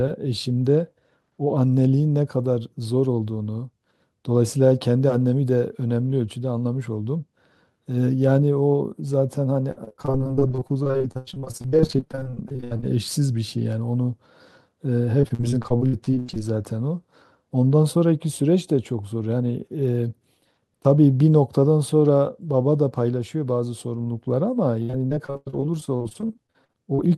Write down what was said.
eşimde o anneliğin ne kadar zor olduğunu, dolayısıyla kendi annemi de önemli ölçüde anlamış oldum. Ee, yani o zaten hani karnında 9 ayı taşıması gerçekten yani eşsiz bir şey yani onu e, hepimizin kabul ettiği bir şey zaten o. Ondan sonraki süreç de çok zor. Yani e, Tabii bir noktadan sonra baba da paylaşıyor bazı sorumlulukları ama yani ne kadar olursa olsun o ilk